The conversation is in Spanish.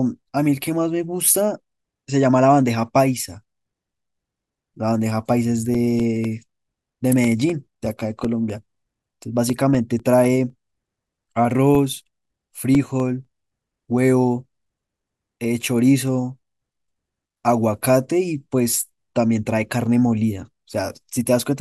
a mí el que más me gusta se llama la bandeja paisa. La bandeja paisa es de, de Medellín, de acá de Colombia. Entonces, básicamente trae arroz, frijol, huevo, eh, chorizo, aguacate y pues también trae carne molida. O sea, si te das cuenta